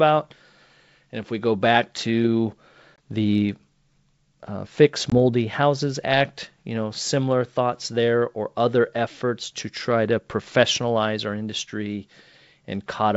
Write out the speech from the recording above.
about. And if we go back to the uh, Fix Moldy Houses Act, you know, similar thoughts there, or other efforts to try to professionalize our industry and